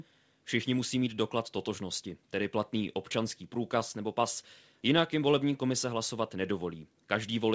Všichni musí mít doklad totožnosti, tedy platný občanský průkaz nebo pas, jinak jim volební komise hlasovat nedovolí. Každý